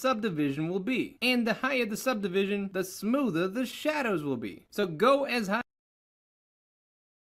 subdivision will be. And the higher the subdivision vision, the smoother the shadows will be. So go as high